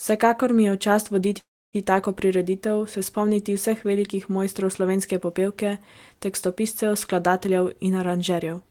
Vsekakor mi je v čast voditi tako prireditev, se spomniti vseh velikih mojstrov slovenske popevke, tekstopiscev, skladateljev in aranžerjev.